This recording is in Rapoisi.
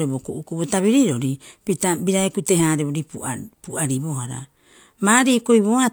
bo ku'uku'u. Bo tabirirori pita birae kute- haaribori pu'a- pu'aribohara, baarii hioko'i boatoi